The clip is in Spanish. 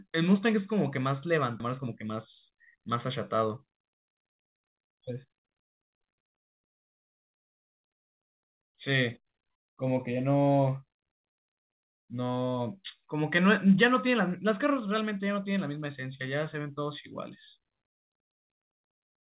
el Mustang es como que más levantado Camaro es como que más, más achatado. Pues, sí, como que ya no, no, como que no, ya no tienen las, las carros realmente ya no tienen la misma esencia, ya se ven todos iguales.